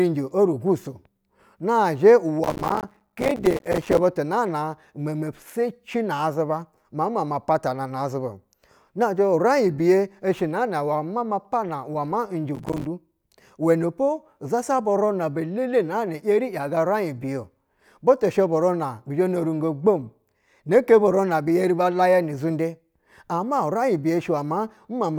orugusu. Nazhɛ uwɛ maa kede, shɛ butu naa na meme seci na-azuba maa mama patana na azuba nazhɛ raiɧ biye ishɛ nɛɛ nɛ pana uwɛ n njɛ ugonƌu uwɛnɛpo izasa buruna belele na ‘yeri ‘yaga craiɧ biye-o. Butu shɛ bu runa bi zhɛ no rungo gbomi, neke buruna bi yeri balaga ni zunde. Ama uraiɧ biye shɛ wɛ maa umama